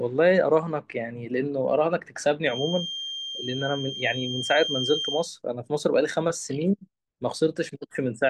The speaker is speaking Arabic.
والله اراهنك يعني لانه اراهنك تكسبني عموما لان انا من يعني من ساعة ما نزلت مصر انا في مصر بقالي خمس سنين ما خسرتش ماتش من ساعة